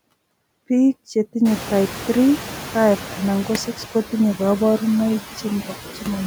Biik chetinye type 3, 5 anan ko 6 kotinye kaborunoik chemakimen